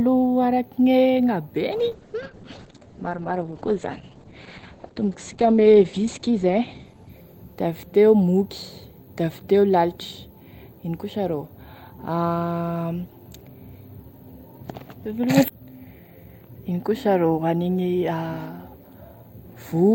araky gne habeany hum maromaro avao koa zany, atombokosika âme visiky izy e, da avy teo moky, da avy teo lalitry, ino koa sha rô ino koa sa rô, anigny